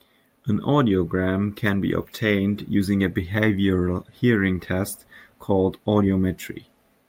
An audiogram can be obtained using a behavioural hearing test called Audiometry.